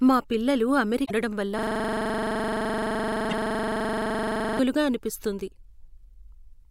మా పిల్లలు అమెరికాలో ఉండడం వల్ల, దిగులుగా అనిపిస్తుంది.